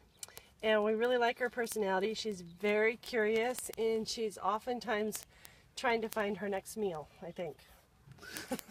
and we really like her personality. She's very curious, and she's oftentimes trying to find her next meal, I think.